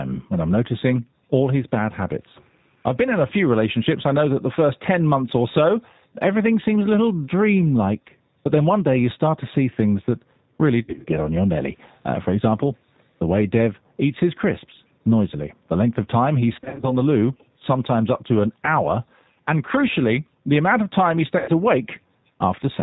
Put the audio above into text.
when I'm noticing all his bad habits. I've been in a few relationships. I know that the first 10 months or so, everything seems a little dreamlike. But then one day you start to see things that really do get on your Nelly. Uh, for example, the way Dev eats his crisps noisily, the length of time he spends on the loo, sometimes up to an hour, and crucially, the amount of time he stays awake after